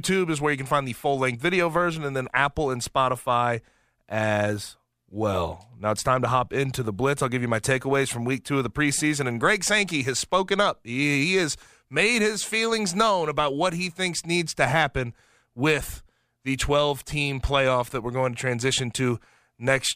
YouTube is where you can find the full length video version, and then Apple and Spotify as well. Now it's time to hop into the blitz. I'll give you my takeaways from week two of the preseason. And Greg Sankey has spoken up. He, he has made his feelings known about what he thinks needs to happen with the 12 team playoff that we're going to transition to next